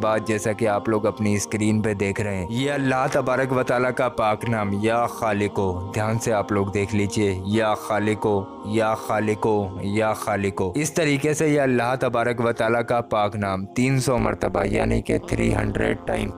बाद जैसा की आप लोग अपनी स्क्रीन पे देख रहे हैं ये अल्लाह तबारक वाल का पाक नाम या खालिको ध्यान से आप लोग देख लीजिए या खालिको या खालिको या खालिको इस तरीके से यह अल्लाह तबारक व का पाक नाम तीन सौ मरतबा यानी के थ्री हंड्रेड टाइम